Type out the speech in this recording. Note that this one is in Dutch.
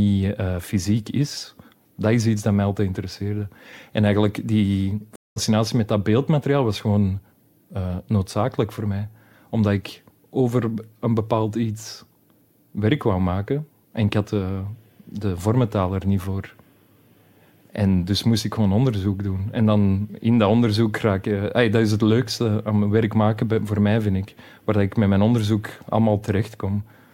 niet eh, fysiek is. Dat is iets dat mij altijd interesseerde. En eigenlijk die fascinatie met dat beeldmateriaal was gewoon eh, noodzakelijk voor mij. Omdat ik over een bepaald iets werk wou maken. En ik had de de vormentaal er niet voor. En dus moest ik gewoon onderzoek doen. En dan in dat onderzoek raak je... Hey, dat is het leukste aan werk maken voor mij, vind ik. Waar ik met mijn onderzoek allemaal terechtkom.